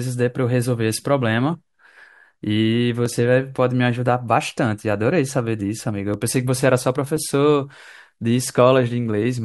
dê para eu resolver esse problema. E você vai- pode me ajudar bastante. Adorei saber disso, amigo. Eu pensei que você era só professor de escolas de inglês,